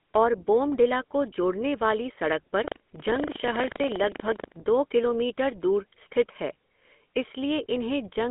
और बोमडिला को जोड़ने वाली सड़क पर जंग शहर से लगभग दो किलोमीटर दूर स्थित है, इसलिए इन्हें जंग